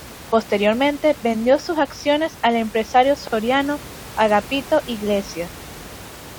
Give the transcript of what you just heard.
Posteriormente vendió sus acciones al empresario soriano Agapito Iglesias.